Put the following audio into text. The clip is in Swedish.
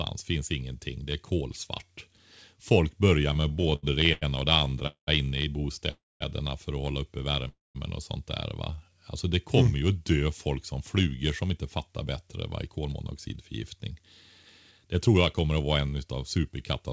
Finns ingenting. Det är kolsvart folk börjar med både det ena och det andra inne i bostäderna för att hålla uppe värmen och sånt där. Va? Alltså det kommer mm. ju att dö folk som flugor som inte fattar bättre va, i kolmonoxidförgiftning. Det tror jag kommer att vara en av superkatastroferna